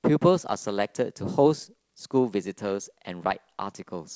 pupils are selected to host school visitors and write articles